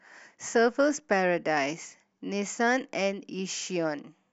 Surfer's Paradise Nissan and Yishion